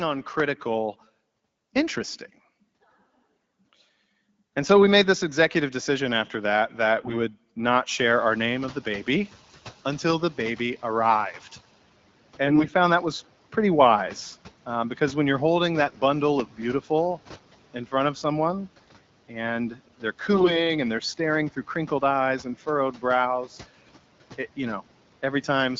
on critical, interesting. And so we made this executive decision after that that we would not share our name of the baby until the baby arrived. And we found that was pretty wise um, because when you're holding that bundle of beautiful in front of someone and they're cooing and they're staring through crinkled eyes and furrowed brows, it, you know, every time